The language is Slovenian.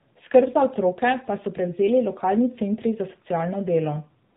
Skrb za otroke pa so prevzeli lokalni centri za socialno delo.